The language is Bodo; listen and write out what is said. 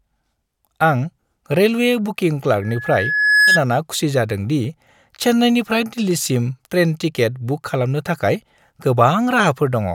आं रेलवे बुकिं क्लार्कनिफ्राय खोनाना खुसि जादों दि चेन्नाइनिफ्राय दिल्लीसिम ट्रेन टिकेट बुक खालामनो थाखाय गोबां राहाफोर दङ।